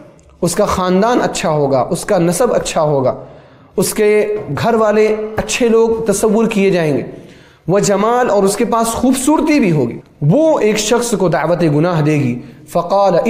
اس کا خاندان اچھا ہوگا اس کا نصب اچھا ہوگا اس کے گھر والے اچھے لوگ تصور کیے جائیں گے وہ جمال اور اس کے پاس خوبصورتی بھی ہوگی وہ ایک شخص کو دعوت گناہ دے گی فقال